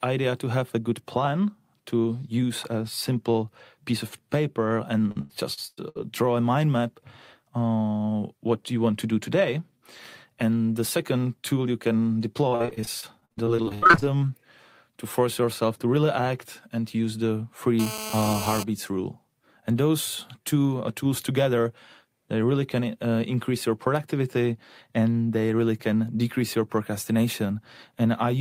idea to have a good plan to use a simple piece of paper and just uh, draw a mind map uh, what you want to do today and the second tool you can deploy is the little heroism to force yourself to really act and use the free uh, heartbeats rule and those two uh, tools together they really can uh, increase your productivity and they really can decrease your procrastination. And I